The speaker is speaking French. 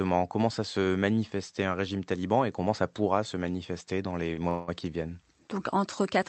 Comment ça se manifestait un régime taliban et comment ça pourra se manifester dans les mois qui viennent Donc entre